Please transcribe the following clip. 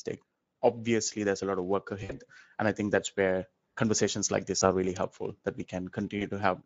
Obviously, there's a lot of work ahead. And I think that's where conversations like this really helpful that we can continue to have